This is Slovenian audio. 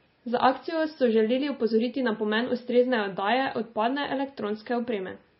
Z akcijo so želeli opozoriti na pomen ustrezne oddaje odpadne elektronske opreme.